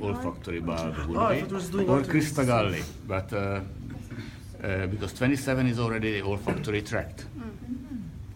olfactory bulb would Ah, I it was doing or arteries. Galli, but uh, uh, because 27 is already the olfactory tract.